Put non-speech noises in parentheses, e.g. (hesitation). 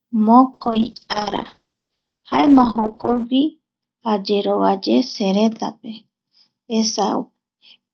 mokoi ara, jaema jokogui ayerovaye seretape esa (hesitation)